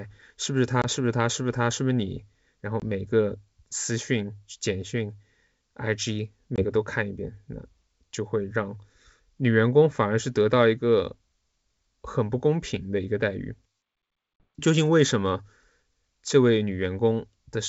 是不是他，是不是他，是不是他，是不是你，然后每个私讯、简讯、IG 每个都看一遍，那就会让女员工反而是得到一个很不公平的一个待遇。究竟为什么这位女员工的